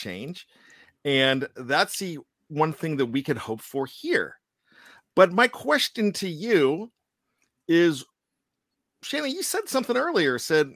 change. And that's the one thing that we could hope for here. But my question to you is Shannon, you said something earlier, said,